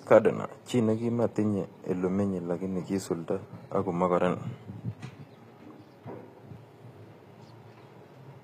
Gardner:chi nematinye olemenye kogi isulda ago mogoren